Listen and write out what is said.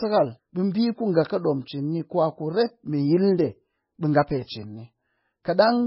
sakal ɓe ɓii ku nga kɨ ɗom cin ni kwan mɨ yil ɗe ɓe nga pe cin ni. Kaɗang